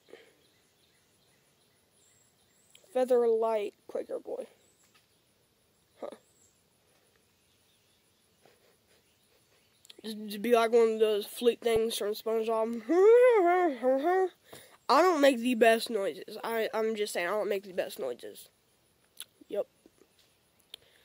Feather light Quaker boy. To be like one of those flute things from SpongeBob. I don't make the best noises. I, I'm just saying, I don't make the best noises. Yep.